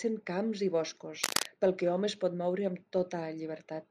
camps i boscos, pel que hom es pot moure amb tota llibertat.